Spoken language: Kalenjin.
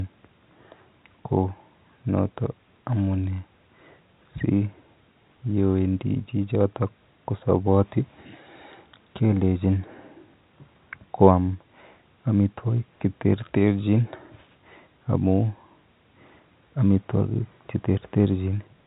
ko notok amune si yewendi chichotok kosaboti, kelechin koam amitwagik che terterchin amun amitwagik che terterchin